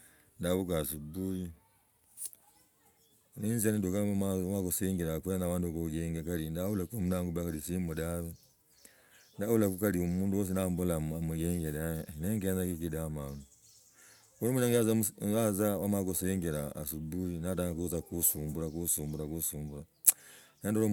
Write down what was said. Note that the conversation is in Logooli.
Ndebuga asubuhi ninzia niduka magusingila kwene yaho kuginya kali ndaulako mundu naakubilika esimu dage ndaulako gandi mundu osi habolaaa amuginde dabi nengenye ki kidamanu, ndalaa tza akhumala kuzingila asubuhi natagaku tza kuhusimbili gusumbula, gusumbula ni ndola